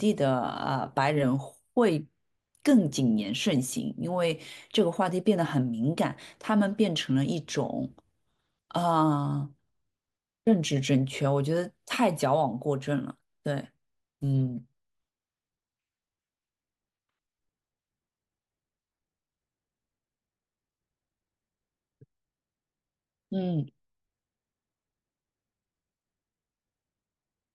地的呃白人会更谨言慎行，因为这个话题变得很敏感，他们变成了一种啊、呃政治正确，我觉得太矫枉过正了。对，嗯嗯